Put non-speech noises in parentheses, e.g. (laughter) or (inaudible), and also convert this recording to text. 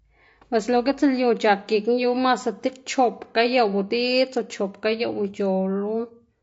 (noise) bos lo gitslyu c̲h̲ak gikná yu mase ti c̲h̲op gayoꞌw diꞌdz o chop gayoꞌw ic̲h̲olu